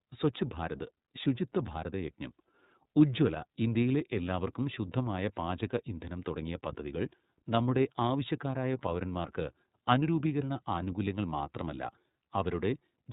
സ്വച്ഛ് ഭാരത് ശുചിത്വ ഭാരത യജ്ഞം, ഉജ്ജ്വല ഇന്ത്യയിലെ എല്ലാവർക്കും ശുദ്ധമായ പാചക ഇന്ധനം തുടങ്ങിയ പദ്ധതികൾ നമ്മുടെ ആവശ്യക്കാരായ പൗരന്മാർക്ക് അനുരൂപീകരണ ആനുകൂല്യങ്ങൾ മാത്രമല്ല, അവരുടെ